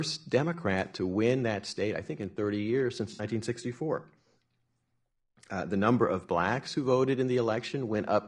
First Democrat to win that state, I think, in 30 years since 1964. Uh, the number of blacks who voted in the election went up